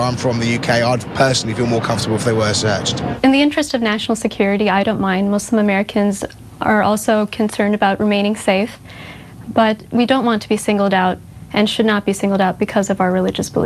I'm from, the UK, I'd personally feel more comfortable if they were searched. In the interest of national security, I don't mind. Muslim Americans are also concerned about remaining safe but we don't want to be singled out and should not be singled out because of our religious